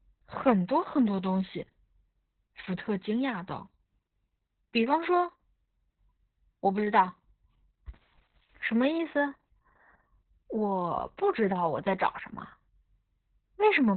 很多很多东西，福特惊讶道：“比方说，我不知道什么意思。我不知道我在找什么。为什么